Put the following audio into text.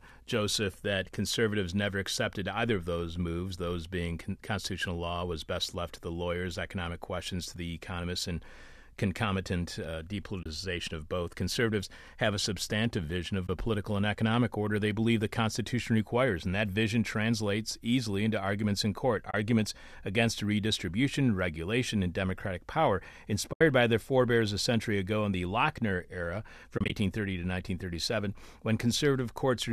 Joseph that conservatives never accepted either of those moves, those being con- constitutional law was best left to the lawyers, economic questions to the economists, and concomitant uh, depoliticization of both. Conservatives have a substantive vision of a political and economic order they believe the Constitution requires, and that vision translates easily into arguments in court, arguments against redistribution, regulation, and democratic power, inspired by their forebears a century ago in the Lochner era from 1830 to 1937, when conservative courts